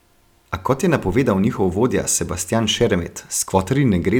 A kot je napovedal njihov vodja Sebastjan Šeremet, skvoterji ne gredo